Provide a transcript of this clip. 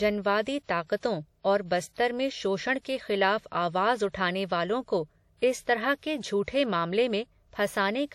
जनवादी ताक़तों और बस्तर में शोषण के ख़िलाफ़ आवाज़ उठाने वालों को, इस तरह के झूठे मामले में, फंसाने